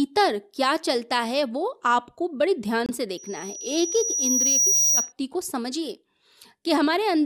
भीतर क्या चलता है वो आपको बड़े ध्यान से देखना है एक एक इंद्रिय की शक्ति को समझिए कि हमारे अंदर